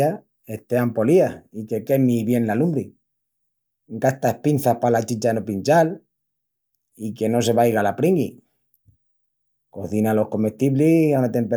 estean polías i que quemi bien la lumbri. Gasta espinças pala chicha no pinchal i que no se vaiga la pringui. Cozina los comestiblis a una